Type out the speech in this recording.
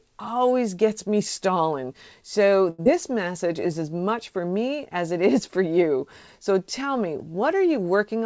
Always gets me stalling. So, this message is as much for me as it is for you. So, tell me, what are you working